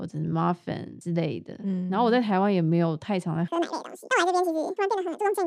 或者是 muffin 之类的，嗯，然后我在台湾也没有太常在喝奶类的东西，但我来这边其实突然变得很注重健